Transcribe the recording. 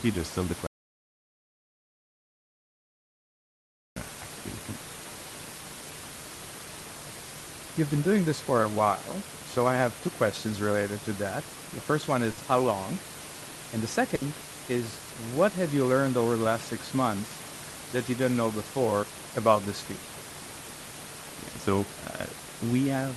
there's still the we're actively looking at. You've been doing this for a while. So I have two questions related to that. The first one is how long? And the second is what have you learned over the last six months that you didn't know before about this field? Yeah. So uh, we have